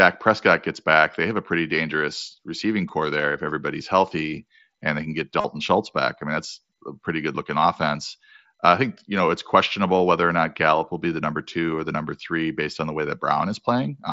Dak Prescott gets back, they have a pretty dangerous receiving corps there if everybody's healthy and they can get Dalton Schultz back. I mean, that's a pretty good looking offense. I think you know it's questionable whether or not Gallup will be the number two or the number three based on the way that Brown is playing.